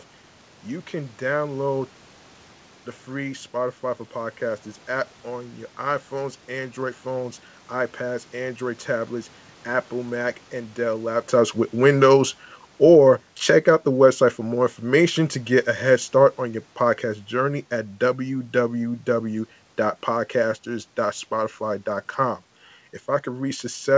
you can download the free Spotify for Podcasters app on your iPhones, Android phones, iPads, Android tablets, Apple Mac, and Dell laptops with Windows or check out the website for more information to get a head start on your podcast journey at www.podcasters.spotify.com. If I can reach success,